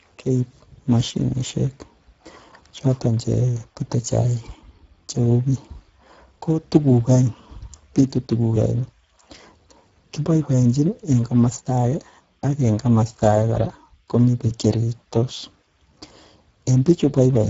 keib moshinisiek choton chebute chaik cheu biik ko tuguk oeng, bitu tuguk oeng'u ,kiboiboenjin en komosto age ak en komosto age kora komi biik cherirtos, en bichu boiboenjin